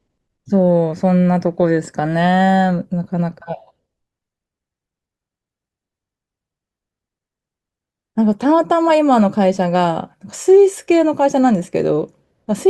そう、そんなとこですかね。なかなか。なんかたまたま今の会社が、なんかスイス系の会社なんですけど、まあス